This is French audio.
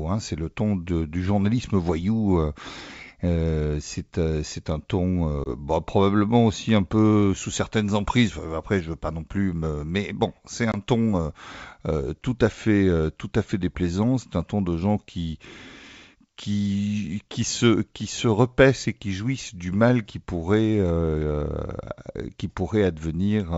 Hein. C'est le ton de, du journalisme voyou. c'est, c'est un ton, bah, probablement aussi un peu sous certaines emprises. Après, je veux pas non plus, me, mais bon, c'est un ton tout à fait, tout à fait déplaisant. C'est un ton de gens qui qui, qui, se, qui se repaissent et qui jouissent du mal qui pourrait, euh, euh, qui pourrait advenir